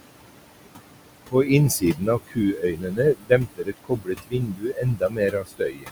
På innsiden av kuøynene demper et koblet vindu enda mer av støyen.